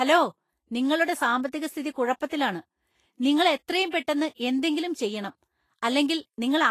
Hello, നിങ്ങളുടെ സാമ്പത്തിക സ്ഥിതി കുഴപ്പത്തിലാണ്! നിങ്ങൾ എത്രയും പെട്ടെന്ന് എന്തെങ്കിലും ചെയ്യണം, അല്ലെങ്കിൽ നിങ്ങൾ